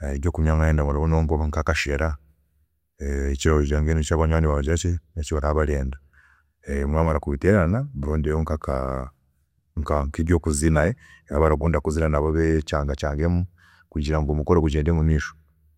kandi ebyokunywaho mwayenda murabonaho nkakashera, kirarugiirira mbwenu eki banywaani baawe baraba barenda. Reero mwamara kubiteerana, murondeyo nkebyokuzina abarakunda kuzina nabo becangacangemu kugira ngu omukoro gugyende mumaisho.